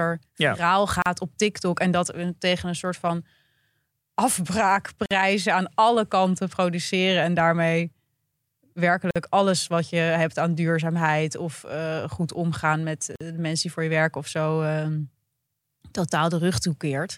er ja. gaat op TikTok. En dat tegen een soort van afbraakprijzen aan alle kanten produceren. En daarmee werkelijk alles wat je hebt aan duurzaamheid of eh, goed omgaan met eh, de mensen die voor je werken of zo, uh, totaal de rug toekeert.